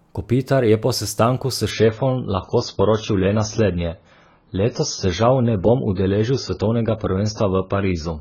Kopitar je po sestanku s šefom lahko sporočil le naslednje: 'Letos se žal ne bom udeležil svetovnega prvenstva v Parizu.